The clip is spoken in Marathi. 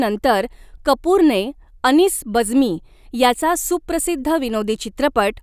नंतर कपूरने अनीस बज्मी याचा सुप्रसिद्ध विनोदी चित्रपट